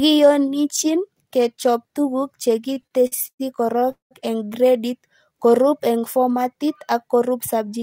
Kakiyonichin kechob tuguk chekitesyi korok eng gradit, korub eng formatit ak korub